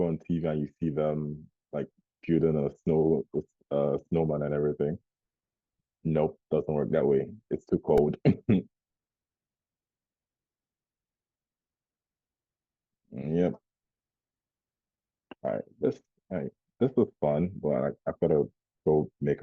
go on TV and you see them like building a snow, uh, snowman and everything? Nope, doesn't work that way. It's too cold. Yeah. All right, this all right, this was fun, but I, I gotta go make